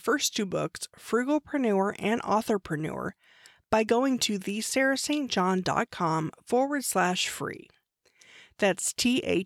first two books, Frugalpreneur and Authorpreneur, by going to thesarahstjohn.com forward slash free. That's T H